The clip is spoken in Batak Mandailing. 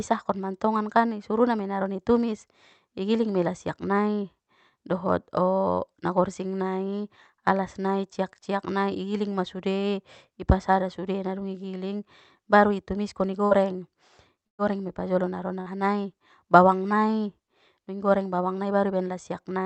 pisahkon mantongan kan, i suruna mei naron i tumis, i giling mei lasiak nai, dohot nagorsing nai, alas nai ciak ciak nai igiling ma sude, i pasada sudena dung igiling, baru i tumiskon igoreng, igoreng mai pajolo naron aha nai, bawang nai, dung igoreng bawang nai baru i baen lasiak